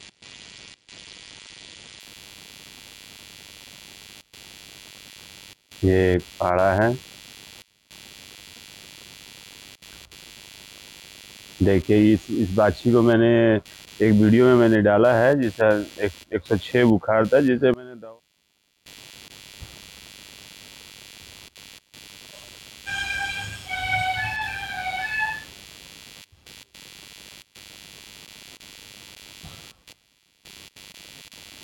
ये पाड़ा है देखिए इस इस बाछी को मैंने एक वीडियो में मैंने डाला है जिसे एक एक सौ छः बुखार था जिसे मैंने दवा